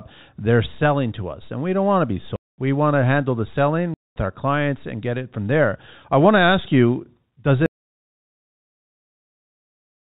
they're selling to us and we don't want to be sold we want to handle the selling our clients and get it from there i want to ask you does it